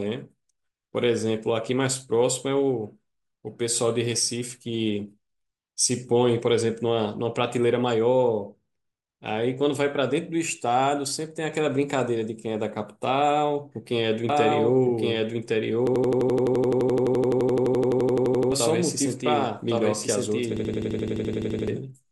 né? Por exemplo, aqui mais próximo é o, o pessoal de Recife que se põe, por exemplo, numa, numa prateleira maior Aí, quando vai para dentro do estado, sempre tem aquela brincadeira de quem é da capital, com quem é do interior, e talvez se sentir melhor que as outras, entender.